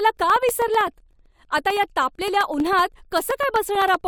का विसरलात? आता या तापलेल्या उन्हात कसं काय बसणार